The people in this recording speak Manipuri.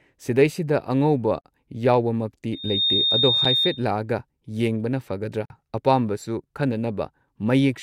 ꯁꯤꯗꯩꯁꯤꯗ ꯑꯉꯧꯕ ꯌꯥꯎꯕꯃꯛꯇꯤ ꯂꯩꯇꯦ ꯑꯗꯣ ꯍꯥꯏꯐꯦꯠ ꯂꯥꯛꯑꯒ ꯌꯦꯡꯕꯅ ꯐꯒꯗ꯭ꯔꯥ ꯑꯄꯥꯝꯕꯁꯨ ꯈꯟꯅꯅꯕ ꯃꯌꯦꯛꯁꯨ